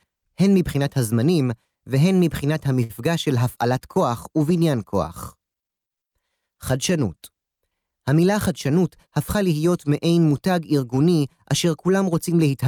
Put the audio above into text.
הן מבחינת הזמנים והן מבחינת המפגש של הפעלת כוח ובניין כוח. חדשנות המילה חדשנות הפכה להיות מעין מותג ארגוני אשר כולם רוצים להתהדר